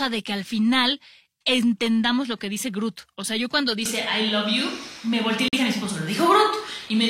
de que al final entendamos lo que dice Groot. O sea, yo cuando dice I love you, me volteé y a mi esposo, ¿lo dijo Groot? Y me